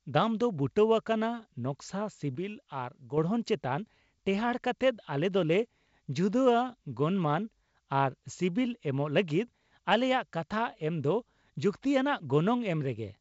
ᱫᱟᱢ ᱫᱚ ᱵᱩᱴᱟᱹᱣᱟᱠᱟᱱᱟ ᱱᱟᱠᱥᱟ, ᱥᱤᱵᱤᱞ, ᱟᱨ ᱜᱚᱲᱦᱚᱱ ᱪᱮᱛᱟᱱ ᱴᱮᱦᱟᱰ ᱠᱟᱛᱮᱫ ᱾ ᱟᱞᱮ ᱫᱚ ᱞᱮ ᱡᱩᱫᱟᱹᱼᱟ ᱜᱚᱱᱢᱟᱱ ᱟᱨ ᱥᱤᱵᱤᱞ ᱮᱢᱚᱜ ᱞᱟᱹᱜᱤᱫ, ᱟᱞᱮᱭᱟᱜ ᱠᱟᱛᱷᱟ ᱮᱢ ᱫᱚ ᱡᱩᱠᱛᱤᱭᱟᱱᱟᱜ ᱜᱚᱱᱚᱝ ᱮᱢ ᱨᱮᱜᱮ ᱾